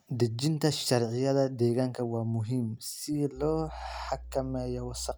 Dejinta sharciyada deegaanka waa muhiim si loo xakameeyo